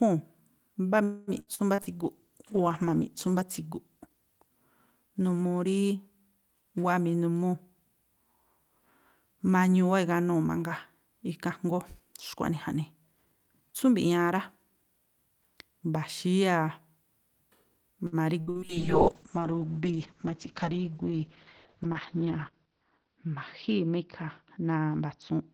mbá miꞌtsú mbá tsiguꞌ, o̱ a̱jma̱ miꞌtsú mbá tsiguꞌ, numuu rí wáa̱ minumúu̱. Mañuu wáa̱ iganuu̱ mangaa, ikhaa jngóó xkua̱ꞌnii jaꞌnii. Tsú mbi̱ꞌñaa rá, mba̱xíyáa̱, ma̱rígu má iyoo̱ꞌ, ma̱rubii̱, ma̱tsi̱kha̱ríguíi̱, ma̱jña̱a̱, ma̱jíi má ikhaa̱ náa̱ mba̱tsuunꞌ.